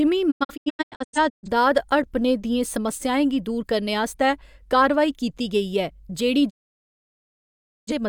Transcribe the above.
जिमीं माफियाएं आसेआ जदाद हड़पने दियें समस्याएं गी दूर करने आस्तै कार्रवाई कीती गेई ऐ, जेह्‌‌ड़ी दे